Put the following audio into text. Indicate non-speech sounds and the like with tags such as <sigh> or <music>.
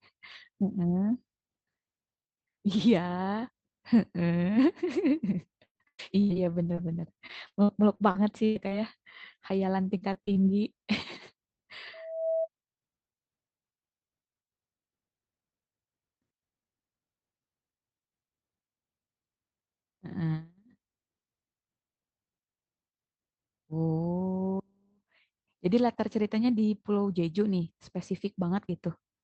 Mm, Iya, mm. <laughs> iya iya bener-bener muluk-muluk banget sih ya kayak hayalan tingkat tinggi. Mm. Oh. Jadi latar ceritanya di Pulau Jeju nih, spesifik banget gitu.